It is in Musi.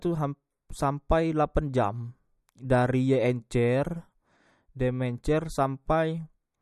tu ham sampai lapan jam dari ye encer dem encer sampai